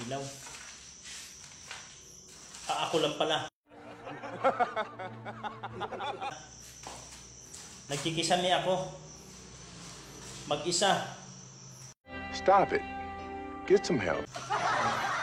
ilaw. Ah, ako lang pala. Nagkikisami ako. Mag-isa. Stop it. Get some help.